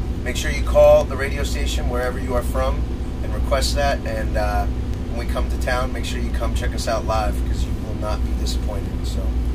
Make sure you call the radio station wherever you are from and request that. And uh, when we come to town, make sure you come check us out live because you will not be disappointed. So,